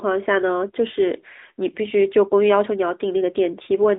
况下呢，就是你必须就公寓要求你要订那个电梯，不管